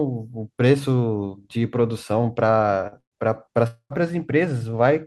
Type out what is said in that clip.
o o preço de produção para para as próprias empresas vai,